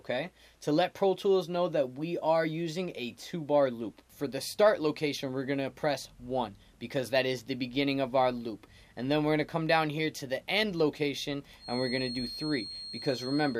okay? To let Pro Tools know that we are using a two-bar loop. For the start location, we're going to press 1 because that is the beginning of our loop. And then we're going to come down here to the end location and we're going to do 3 because remember,